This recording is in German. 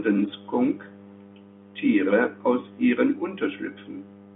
Anden-Skunk Tiere aus ihren Unterschlüpfen.